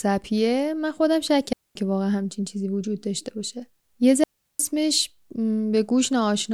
واتسپیه من خودم شک که واقعا همچین چیزی وجود داشته باشه یه ذره اسمش به گوش ناآشنا